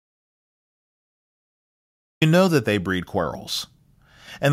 you know that they breed quarrels. And